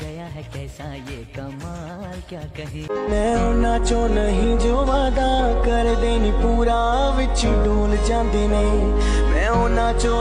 गया है कैसा ये कमाल क्या कहे मैं नाचो नहीं जो वादा कर देनी पूरा विच डोल जाते ने मैं नाचो